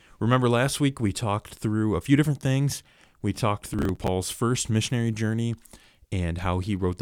Remember, last week we talked through a few different things. We talked through Paul's first missionary journey and how he wrote the